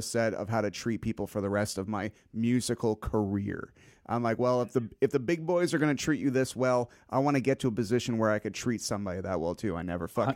precedent of how to treat people for the rest of my musical career. I'm like, well, if the if the big boys are going to treat you this well, I want to get to a position where I could treat somebody that well too. I never fucking